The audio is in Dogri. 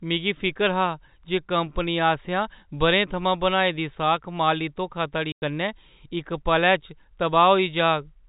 मिगी फिकर हा जे कंपनी आसेआ बʼरें थमां बनाई दी साख माली धोखाधड़ी कन्नै इक पलै च तबाह् होई जाग।